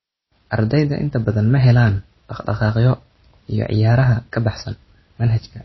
Ardayda inta badan ma helaan dhaqdhaqaaqyo iyo ciyaaraha ka baxsan manhajka.